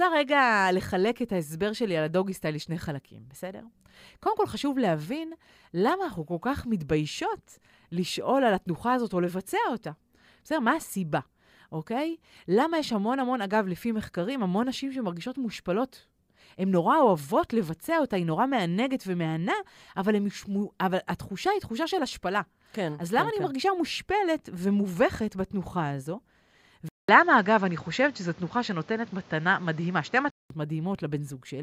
רגע לחלק את ההסבר שלי על הדוגי סטייל לשני חלקים, בסדר? קודם כל חשוב להבין למה אנחנו כל כך מתביישות לשאול על התנוחה הזאת או לבצע אותה. בסדר? מה הסיבה, אוקיי? למה יש המון המון, אגב, לפי מחקרים, המון נשים שמרגישות מושפלות הן נורא אוהבות לבצע אותה, היא נורא מענגת ומהנה, אבל, משמו, אבל התחושה היא תחושה של השפלה. כן. אז למה כן, אני כן. מרגישה מושפלת ומובכת בתנוחה הזו? ולמה, אגב, אני חושבת שזו תנוחה שנותנת מתנה מדהימה, שתי מתנות מדהימות לבן זוג שלי,